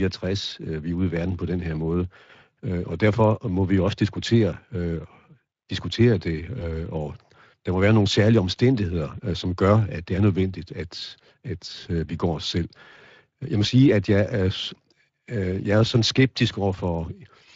1864, øh, vi er ude i verden på den her måde. Øh, og derfor må vi også diskutere, øh, diskutere det, øh, og der må være nogle særlige omstændigheder, øh, som gør, at det er nødvendigt, at, at øh, vi går os selv. Jeg må sige, at jeg er, øh, jeg er sådan skeptisk over for,